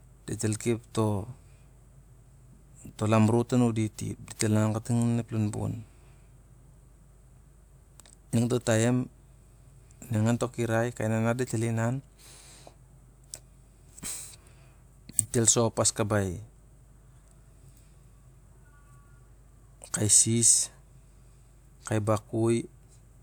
Dit el kep to lamrut anun dit i dit el an kating onep lon bunbun niug to taiai ningan to kirai, kai nanat dit el inan, dit el go pas kabai sis, kai bakoi.